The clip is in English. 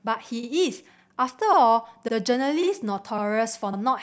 but he is after all the journalist notorious for not